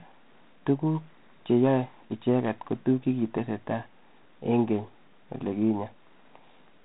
tukuk cheyoe icheket ko tukuk chekitesetsi en geny oilikinye